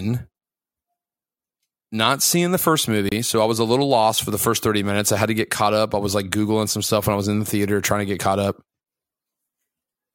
not seeing the first movie, so I was a little lost for the first 30 minutes. I had to get caught up. I was like Googling some stuff when I was in the theater trying to get caught up.